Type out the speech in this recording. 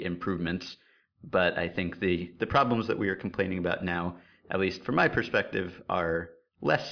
improvements. But I think the, the problems that we are complaining about now, at least from my perspective, are less